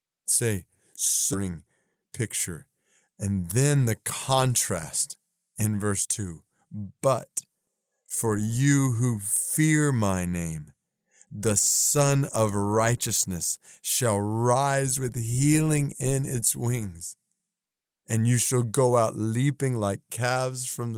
say sobering picture. And then the contrast in verse 2 But for you who fear my name, the Sun of Righteousness shall rise with healing in its wings, and you shall go out leaping like calves from